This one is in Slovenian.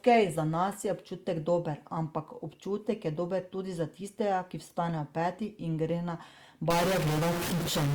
Okej, za nas je občutek dober, ampak občutek je dober tudi za tistega, ki vstane ob petih in gre na Barje gledat ptiče.